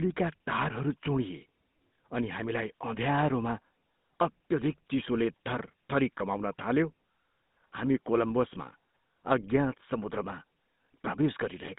तारहरू चुँडिए अनि हामीलाई अँध्यारोमा अत्यधिक चिसोले थरथरी कमाउन थाल्यो हामी कोलम्बसमा अज्ञात समुद्रमा प्रवेश गरिरहेका